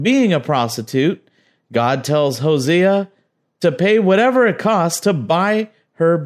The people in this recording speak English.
being a prostitute, God tells Hosea to pay whatever it costs to buy her